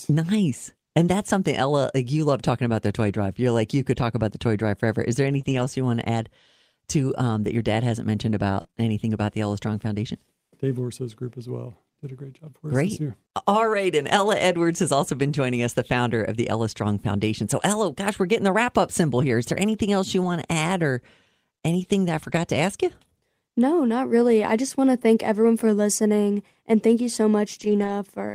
us. Nice. And that's something, Ella, like you love talking about their toy drive. You're like, you could talk about the toy drive forever. Is there anything else you want to add to um, that your dad hasn't mentioned about anything about the Ella Strong Foundation? Dave Orso's group as well did a great job for us this year. All right. And Ella Edwards has also been joining us, the founder of the Ella Strong Foundation. So, Ella, gosh, we're getting the wrap up symbol here. Is there anything else you want to add or anything that I forgot to ask you? No, not really. I just want to thank everyone for listening. And thank you so much, Gina, for